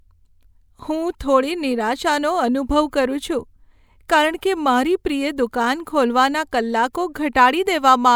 હું થોડી નિરાશાનો અનુભવ કરું છું, કારણ કે મારી પ્રિય દુકાન ખોલવાના કલાકો ઘટાડી દેવામાં